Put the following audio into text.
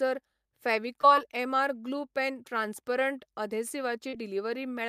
Fevicol MR glue pen transparent एधेसिवां ची delivery